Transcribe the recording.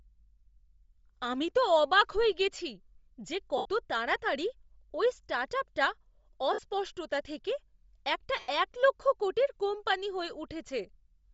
আমি তো অবাক হয়ে গেছি যে কত তাড়াতাড়ি ওই স্টার্টআপটা অস্পষ্টতা থেকে একটা এক লক্ষ কোটির কোম্পানি হয়ে উঠেছে!